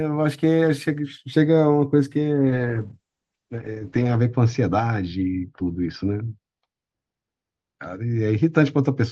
eu acho que é- chega, chega uma coisa que é- é, tem a ver com ansiedade e tudo isso, né? Cara, e É irritante para outra